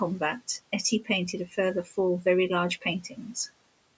Combat", Etty painted a further four very large paintings.